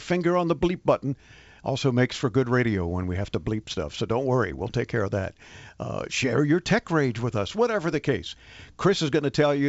finger on the bleep button. Also makes for good radio when we have to bleep stuff, so don't worry, we'll take care of that. Uh, share your tech rage with us, whatever the case. Chris is going to tell you